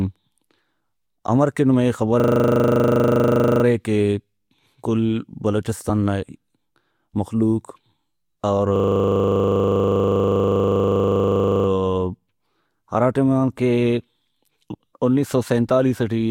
امر کہ نمے خبرے کہ کل بلوچستان نا مخلوق اور ہرا ٹائمان کہ 1947ٹی